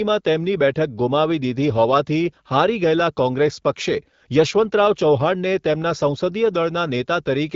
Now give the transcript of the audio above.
તેમની બેઠક ગુમાવી દીધી હોવાથી હારી ગયેલા કૉંગ્રેસ પક્ષે યશવંતરાવ ચૌહાણને તેમના સંસદીય દળના નેતા તરીકે